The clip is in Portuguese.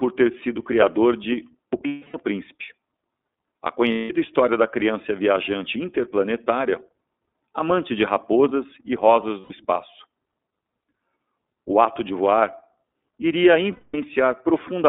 por ter sido criador de O Príncipe. A conhecida história da criança viajante interplanetária, amante de raposas e rosas espaço. O ato de voar iria influenciar profundamente